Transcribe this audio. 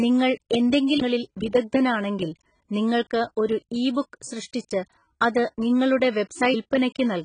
നിങ്ങൾ എന്തെങ്കിലും കാര്യങ്ങളിൽ വിദഗ്ധനാണെങ്കിൽ, നിങ്ങൾക്ക് ഒരു ഇ ബുക്ക് സൃഷ്‌ടിച്ച് അത് നിങ്ങളുടെ വെബ്‌സൈറ്റിൽ വിൽപ്പനയ്‌ക്ക് നൽകാം.